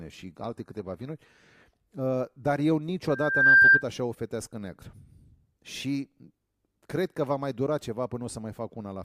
și alte câteva vinuri, dar eu niciodată n-am făcut așa o fetească neagră. Și cred că va mai dura ceva până o să mai fac una la